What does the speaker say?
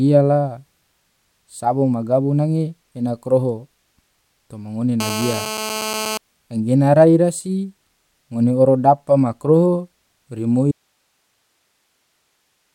gia la sabong ma gabu nange ena koroho toma ngone ma gia anggena rai rasi ngone oro dapa ma koroho rimoi